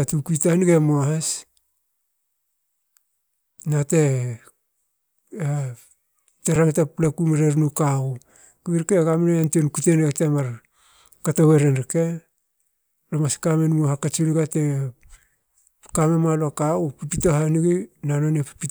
tukui ta nge emna has. na te rangta paplaku mreren u kawu kbi rke ga mne yantuein kte nga temar kto weren rke. Le mas ka memu hakats nge te kamemalu a kawu pipto hangi na nonie pipito